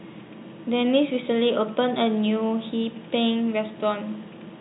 Dezzie recently opened A New Hee Pan Restaurant